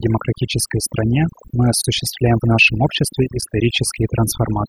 демократической стране, мы осуществляем в нашем обществе исторические трансформации.